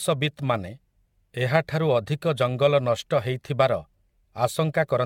ପରିବେଶବିତ୍‌ମାନେ, ଏହାଠାରୁ ଅଧିକ ଜଙ୍ଗଲ ନଷ୍ଟ ହେଇଥିବାର, ଆଶଙ୍କା କରନ୍ତି